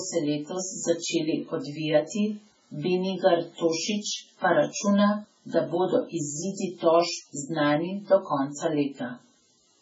se letos začeli odvijati, Benigar Tošič pa računa, da bodo izidi tožb znani do konca leta.